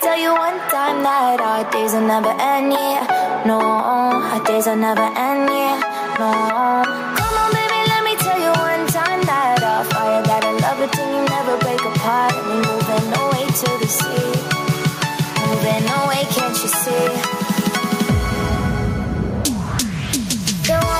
tell you one time That our days will never end, yeah No, our days will never end, yeah No